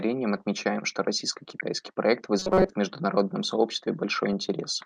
отмечаем, что российско-китайский проект вызывает в международном сообществе большой интерес.